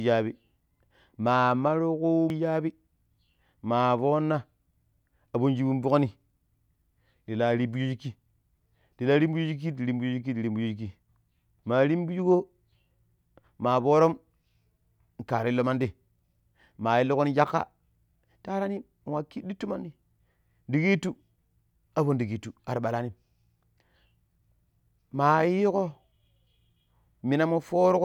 saabi ma marko wemmo shiki sabi ma foona abon subun fokni ndi la rimbuso shikki ndi rimbaso shikki ndi rimbuso shikki ndi rimbusu shikki, ma rimbusuko ma foorom nkaro iliilo mandi ma iliko nin shakka ta rani nwa kidittu mani ndi kittu abon da kittu ar balaanim ma yiiko mina mo foruƙƙo